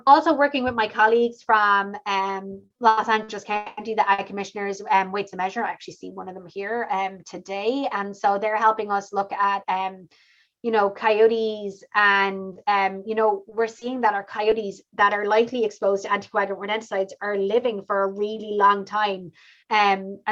also working with my colleagues from um, Los Angeles County, the Ag Commissioners, um, Weights and Measure. I actually see one of them here um, today. And so they're helping us look at, um, you know, coyotes and, um, you know, we're seeing that our coyotes that are likely exposed to anticoagulant rodenticides are living for a really long time. Um,